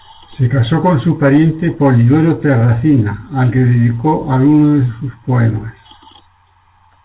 Se casó con su pariente Polidoro Terracina, al que dedicó algunos de sus poemas.